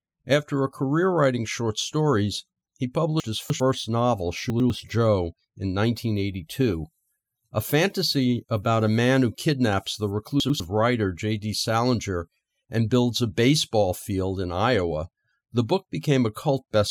After a career writing short stories, he published his first novel, Shoeless Joe, in 1982, a fantasy about a man who kidnaps the reclusive writer J.D. Salinger and builds a baseball field in Iowa. The book became a cult